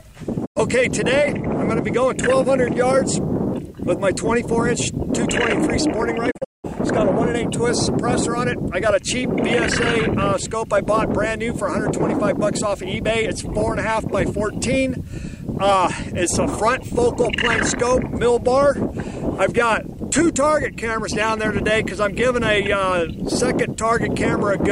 Okay, today I'm going to be going 1,200 yards with my 24-inch 223 sporting rifle. It's got a 1 in 8 twist suppressor on it. I got a cheap BSA uh, scope I bought brand new for 125 bucks off of eBay. It's 4.5 by 14. Uh, it's a front focal plane scope, mill bar. I've got two target cameras down there today because I'm giving a uh, second target camera a